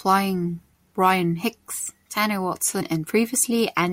Flyin' Bryan Hicks, Tanner Watson and previously Andy